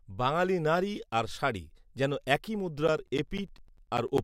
বাঙালি নারী আর শাড়ি যেন একই মুদ্রার এপিঠ আর